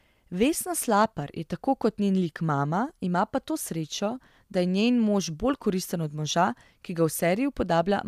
Vesna Slapar je tako kot njen lik mama, ima pa to srečo, da je njen mož bolj koristen od moža, ki ga v seriji upodablja